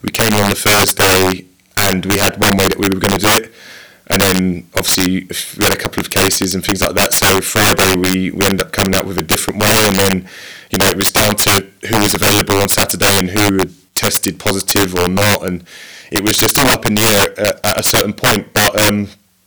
we came in on the Thursday and we had one way that we were going to do it, and then obviously we had a couple of cases and things like that. So Friday we we ended up coming out with a different way, and then you know it was down to who was available on Saturday and who had tested positive or not, and it was just all up in the air at, at a certain point. But um,